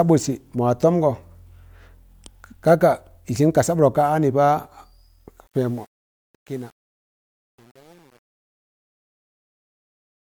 sabụtsị ma wat tọmgo,̣ ka ka ịsịn ka sabụtgọ ka anị pa, pemọ kịna pem da wọknị ga kịna kayịn laụnị pịrị maadwa,